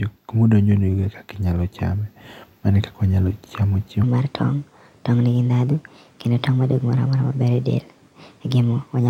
kuma odonjonigo ekaka inyalo chame. Mano e kaka wanyalo chamo chiemo mar tong'. Tong' nigi ndhadhu kendo tong' medo gimoro amora maber edel, e gima wanyalo